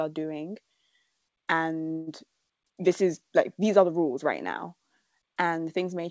are doing. And this is like these are the rules right now and things may